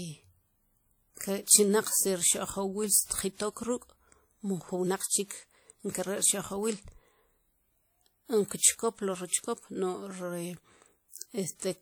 chinaq si xo'qjawil xjitot ruk' mu ju wnaq chik nkare xo'qjawil enke chikop luri chikop no ri este